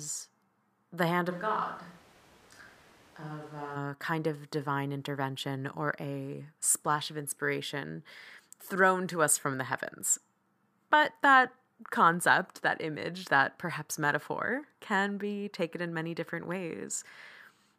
the hand of God, of a kind of divine intervention or a splash of inspiration thrown to us from the heavens. But that concept, that image, that perhaps metaphor can be taken in many different ways.